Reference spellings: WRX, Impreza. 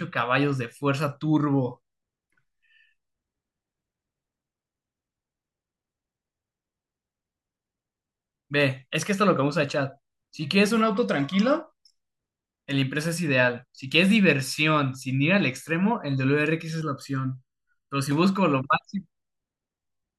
caballos de fuerza turbo. Ve, es que esto es lo que vamos a echar. Si quieres un auto tranquilo, el Impresa es ideal. Si quieres diversión, sin ir al extremo, el W R X es la opción. Pero si busco lo máximo.